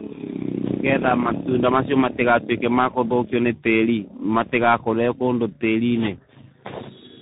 nĩketha matunda macio matĩgatuĩke makũthũkio nĩ tĩĩri matĩgakũrĩre kũndũ tĩĩri-inĩ.